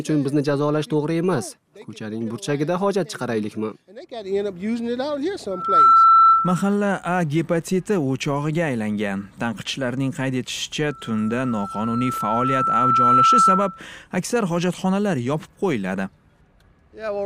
uchun bizni jazolash to'g'ri emas. Ko'chaning burchagida hojat chiqaraylikmi? Mahalla A gepatiti o'chog'iga aylangan. Tanqidchilarning qayd etishicha, tunda noqonuniy faoliyat avj olishi sabab aksar hojatxonalar yopib qo'yiladi.